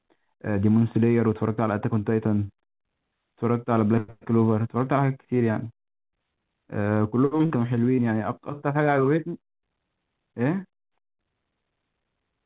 آه، ديمون سلاير واتفرجت على اتاك اون تايتن اتفرجت على بلاك كلوفر اتفرجت على حاجات كتير يعني آه كلهم كانوا حلوين يعني أك... اكتر حاجة عجبتني ايه